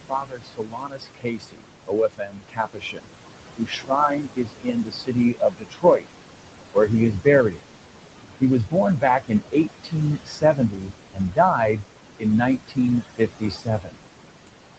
Father Solanus Casey, OFM Capuchin, whose shrine is in the city of Detroit, where he is buried. He was born back in 1870 and died in 1957.